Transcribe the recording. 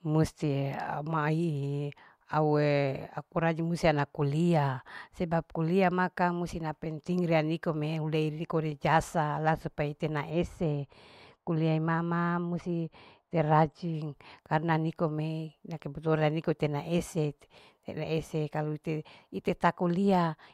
musti auma hihi aue aku rajin musti ana kulia sebab kulia makang musti na penting rea nikome hule riko ri jasa la supaya ite na ese kulia imama musti te rajin karna niko me niko tena ese itena ese ite ta kulia